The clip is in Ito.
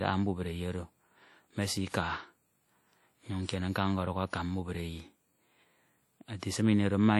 k'idaha mbubreyi oro mesika nnyin nkiere nka nkọduk akam mbubreyi ete isin ini oro mma